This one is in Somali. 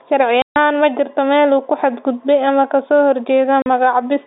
sharci ahaan, ma jirto meel uu ku xad-gudbay ama ka soo horjeeda magacaabistan.